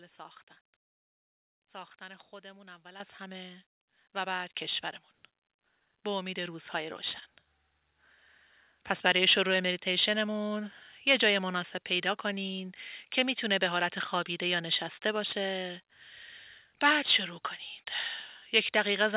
ساختن. ساختن خودمون اول از همه و بعد کشورمون. با امید روزهای روشن پس برای شروع مدیتیشنمون یه جای مناسب پیدا کنین که میتونه به حالت خوابیده یا نشسته باشه بعد شروع کنید یک دقیقه